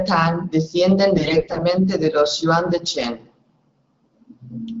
Tang descienden directamente de los Yuan de Chen.